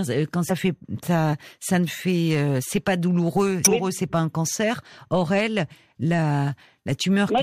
cancéreuse, ça fait, ça, ça ne fait, euh, c'est pas douloureux. douloureux, c'est pas un cancer. Or elle, la, la tumeur qu'elle